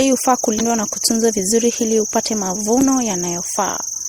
hufaa kulindwa na kutunzwa vizuri hili upate mavuno yanayofaa